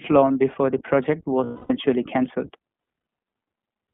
flown before the project was eventually canceled.